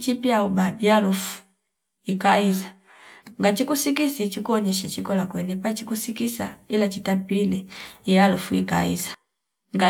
ichipya au badi yalufu ikaiza ngachiku siki iichikone sishi kola kwene ngachu kusikisa ila chita tweili iyalufu ikaiza